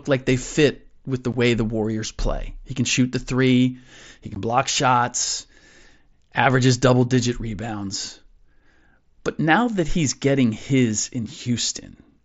like they fit with the way the Warriors play. He can shoot the three, he can block shots, averages double digit rebounds. But now that he's getting his in Houston,